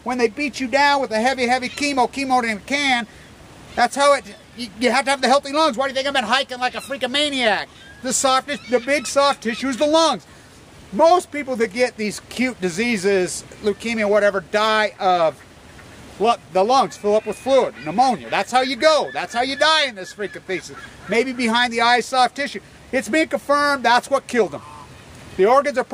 when they beat you down with a heavy, heavy chemo, chemo in a can, that's how it, you, you have to have the healthy lungs. Why do you think I've been hiking like a freaking maniac? The softest, the big soft tissue is the lungs. Most people that get these cute diseases, leukemia, whatever, die of Look, the lungs fill up with fluid, pneumonia. That's how you go. That's how you die in this freaking thesis. Maybe behind the eye soft tissue. It's being confirmed that's what killed them. The organs are